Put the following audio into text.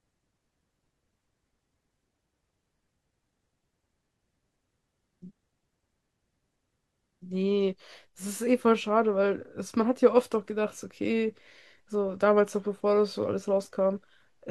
Nee, das ist eh voll schade, weil es, man hat ja oft auch gedacht, so, okay, so damals noch bevor das so alles rauskam,